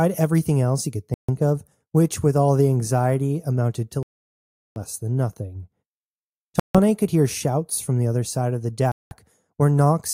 everything else he could think of, which, with all the anxiety, amounted to less than nothing. Tane could hear shouts from the other side of the deck where Knox